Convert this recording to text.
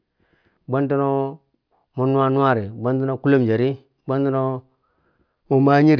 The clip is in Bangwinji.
bwentano mo nuwa nuwari, nuwa nuwa kulomjeri bwentano ko manyiri,